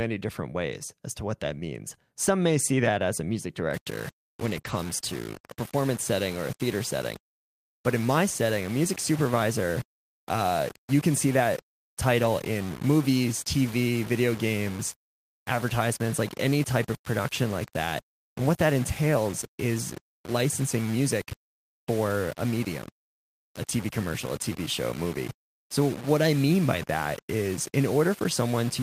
many different ways as to what that means. Some may see that as a music director when it comes to a performance setting or a theater setting. But in my setting, a music supervisor, uh, you can see that title in movies, TV, video games, advertisements, like any type of production like that. And what that entails is licensing music for a medium, a TV commercial, a TV show, a movie. So, what I mean by that is, in order for someone to use